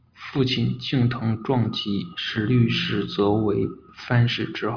父亲近藤壮吉是律师则为藩士之